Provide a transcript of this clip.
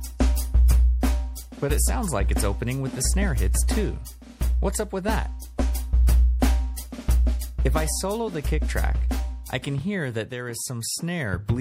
But it sounds like it's opening with the snare hits too. What's up with that? If I solo the kick track, I can hear that there is some snare